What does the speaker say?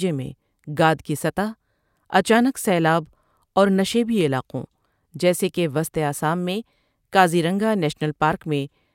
میں گاد کی سطح، اچانک سیلاب اور نشیبی علاقوں جیسے کہ وسط آسام میں کازیرانگا نیشنل پارک میں